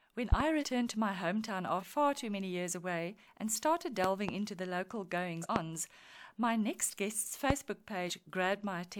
when I returned to my hometown after far too many years away and started delving into the local goings ons, my next guest's Facebook page grabbed my